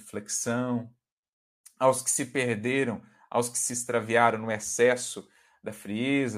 reflexão, aos que se perderam, aos que se extraviaram no excesso da frieza,